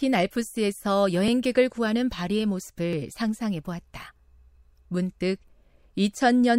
알프스에서 여행객을 구하는 바리의 모습을 상상해 보았다. 문득 2000년